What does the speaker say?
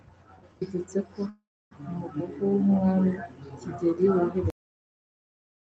ategetse ko umugogo w’umwami Kigeli woherezwa Rwanda